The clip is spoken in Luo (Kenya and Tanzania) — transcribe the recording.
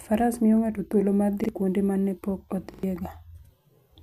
Faras miyo ng'ato thuolo mar dhi kuonde ma ne pok odhiyega.